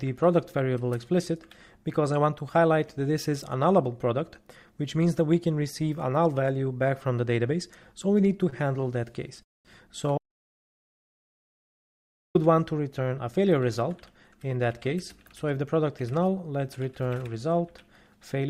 the product variable explicit because I want to highlight that this is an nullable product, which means that we can receive a null value back from the database. So we need to handle that case. So would want to return a failure result in that case. So if the product is null, let's return result failure.